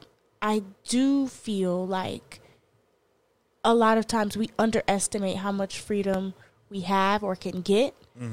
i do feel like a lot of times we underestimate how much freedom we have or can get mm-hmm.